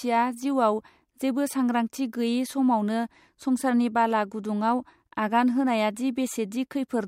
जीउवाव जेबो सांग्रांथि गैये समावनो संसारनि बाला गुदुंआव आगान होनायादि बेसेदि खैफोर